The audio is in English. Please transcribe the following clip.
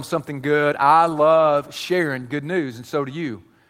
something good. I love sharing good news, and so do you.